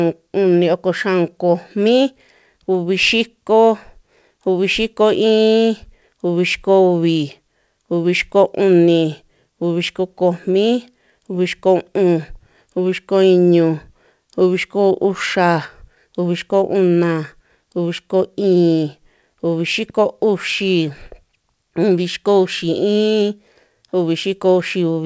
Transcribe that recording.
xia'un komi, uvi xiko, uvi xiko iin, uvi xiko uvi, uvi xiko uni, uvi xiko komi, uvi xiko u'un, uvi xiko iñu, uvi xiko uxa, uvi xiko una, uvi xiko i'in, uvi xiko uxi, uvi xiko uxi iin, uvi xiko ixi